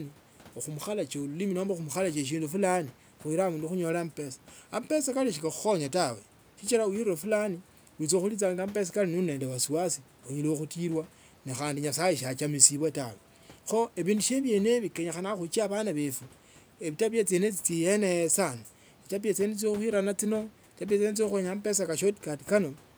khumu khalake lulimi nomba khumukhaleke shindu fulani khuikhale abundu khunyole ambesa ambesa kali sika khuklao nya tawe sichila uile fulani uicha khulicha ambesa nobe nende wasiwasi unyala khukohihoa ne khandi nyasaye giachamisibwe tawe kho ebindu shinga biene iyo yenye khana khuichama abane befu echitabia chiene chieneye sana. echitabia chio khuirana echitabia chio khuenya ambesa kashortaet kano